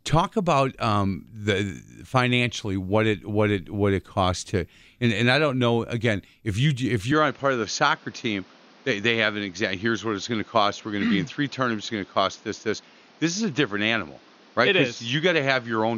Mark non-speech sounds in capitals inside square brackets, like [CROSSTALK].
talk about um, the financially what it what it what it costs to and, and I don't know again if you if you're on part of the soccer team they, they have an exact here's what it's going to cost we're going to be in [CLEARS THROAT] three tournaments going to cost this this this is a different animal right because you got to have your own